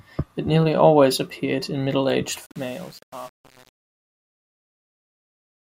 It nearly always appears in middle-aged males after many years of alcoholism.